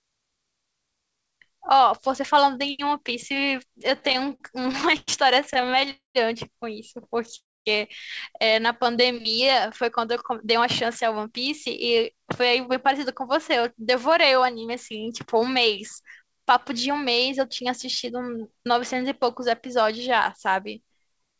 Ó, você falando em One Piece, eu tenho um- uma história semelhante com isso, porque é, na pandemia foi quando eu com- dei uma chance ao One Piece e foi bem parecido com você. Eu devorei o anime assim, em, tipo, um mês. Papo de um mês eu tinha assistido um 900 e poucos episódios já, sabe?